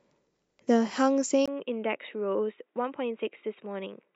the Hang Seng Index rose one point six this morning